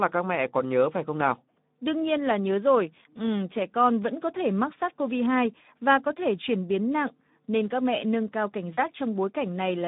là các mẹ còn nhớ phải không nào? Đương nhiên là nhớ rồi, ừ, trẻ con vẫn có thể mắc SARS-CoV-2 và có thể chuyển biến nặng, nên các mẹ nâng cao cảnh giác trong bối cảnh này là